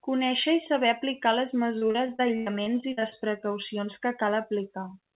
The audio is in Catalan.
Conèixer i saber aplicar les mesures d'aïllaments i les precaucions que cal aplicar.